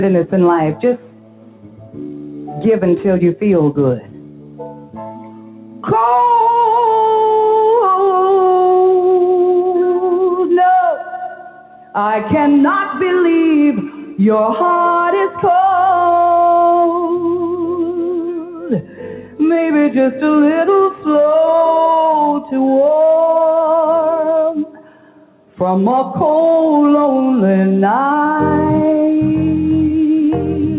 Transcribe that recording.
bitterness in life. Just give until you feel good. Cold, no, I cannot believe your heart is cold. Maybe just a little. from a cold, lonely night.